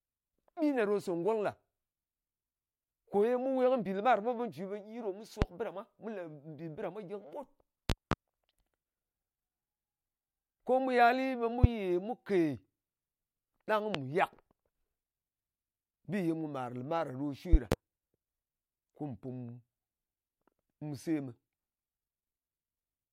Ɓin ɗa ɗo sòngolng ɗa. Kò ye mu we kɨ mbì lɨmar ɗa mwa mu ji, ɓe gyi ɗò mu sok bɨ ɗa mwa gyi kɨɓut. Ko mu yali ɓe mu yè mu yak bi ye mu màr nlɨmar ɗa, ɗo shwe ɗa, kùm mu semɨ.